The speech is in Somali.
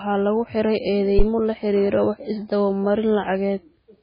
Waxaa lagu xiray eedeymo la xiriira wax isdaba marin lacageed.